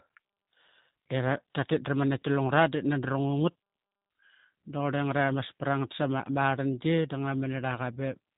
dera tit da ra mani et. Hungara dip nani rangu ngat daqure qatra i mas prangat sama ma rangi da ngana ama niraqa evep